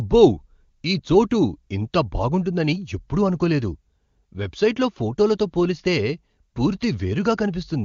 అబ్బో! ఈ చోటు ఇంత బాగుంటుంటుందని ఎప్పుడూ అనుకోలేదు. వెబ్సైట్లో ఫోటోలతో పోలిస్తే, పూర్తి వేరుగా కనిపిస్తుంది.